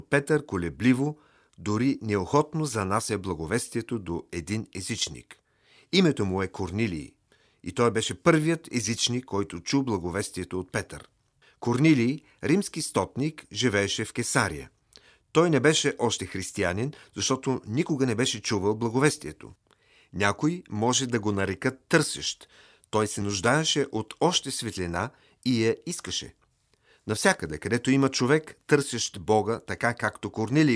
Петър колебливо, дори неохотно занася благовестието до един езичник. Името му е Корнилий и той беше първият езичник, който чу благовестието от Петър. Корнилий, римски стотник, живееше в Кесария. Той не беше още християнин, защото никога не беше чувал благовестието. Някой може да го нарека търсещ. Той се нуждаеше от още светлина и я искаше – Навсякъде, където има човек, търсещ Бога, така както Корнилий